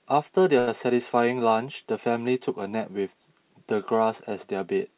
after their satisfying lunch the family took a nap with the grass as their bed